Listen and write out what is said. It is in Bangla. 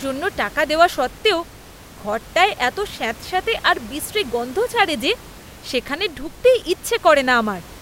জন্য টাকা দেওয়া সত্ত্বেও ঘরটায় এত স্যাঁতস্যাঁতে আর বিশ্রী গন্ধ ছাড়ে যে সেখানে ঢুকতেই ইচ্ছে করে না আমার।